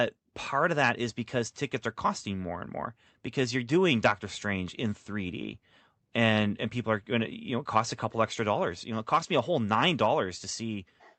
part of that is because tickets are costing more and more because you're doing Doctor Strange in 3D. And and people are going to, you know, cost a couple extra dollars. You know, it cost me a whole $9 to see